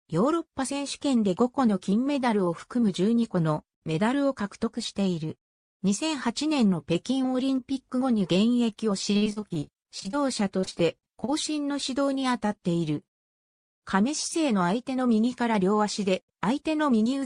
ヨーロッパ選手権で5個の金メダルを含む12個のメダルを獲得している。2008年の北京オリンピック後に現役を退き、指導者として後進の指導に当たっている。亀姿勢の相手の右から両足で、相手の右